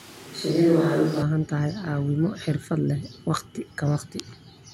Shinnidu waxay u baahan tahay caawimo xirfad leh waqti ka waqti.